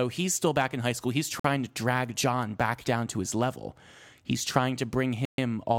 he's still back in high school. He's trying to drag John back down to his level. He's trying to bring him all